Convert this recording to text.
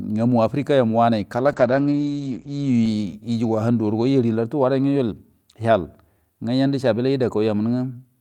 ngemu afiraka yomugi kala kada nge iujuga handu ro yari lartu warai nge yol hal nge dusabullo idakau yamunu nge